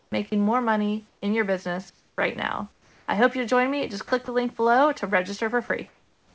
making more money in your business right now. I hope you'll join me. Just click the link below to register for free.